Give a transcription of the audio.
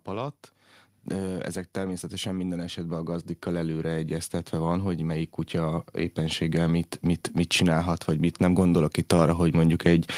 alatt ezek természetesen minden esetben a gazdikkal előre egyeztetve van, hogy melyik kutya éppenséggel mit, mit, mit csinálhat, vagy mit nem. Gondolok itt arra, hogy mondjuk egy